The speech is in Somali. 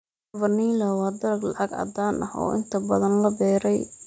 Vanilla waa dalag lacag caddaan ah oo inta badan la beeray.